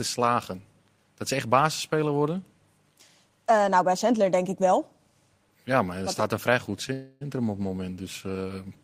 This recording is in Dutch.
is slagen? Dat ze echt basisspeler worden? Eh, nou, bij Sandler denk ik wel. Ja, maar er staat een vrij goed centrum op het moment. Dus uh,